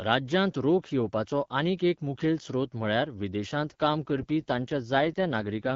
राज्यांत रोख येवपाचो आनीक एक मुखेल स्रोत म्हळ्यार विदेशांत काम करपी ताच्या जायत्या नागरिकां